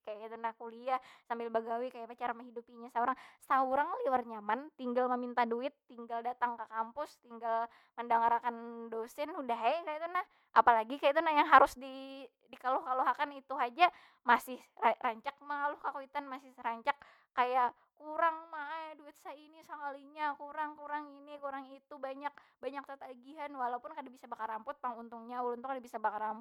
kaytu nah. Kuliah sambil bagawi, kayapa cara mahidupi inya saurang. Saurang liwar nyaman, tinggal maminta duit, tinggal datang ka kampus, tinggal mandangar akan dosen, udah ai kaytu nah. Apalagi kaytu nah yang harus di- dikaluh- kaluh akan itu haja, masih ra- rancak mangaluh ka kuitan, masih rancak kaya kurang ma ai duit saini sakalinya, kurang- kurang ini, kurang itu banyak, banyak tatagihan walaupun kada bisa bakaramput pang untungnya. Ulun tu kada bisa bakaramput